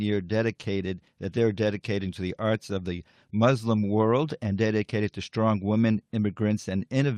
year dedicated that they're dedicating to the arts of the Muslim world and dedicated to strong women, immigrants, and